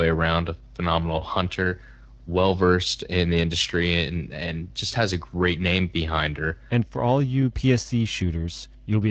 way around, a phenomenal hunter, well versed in the industry and, and just has a great name behind her. And for all you PSE shooters, you'll be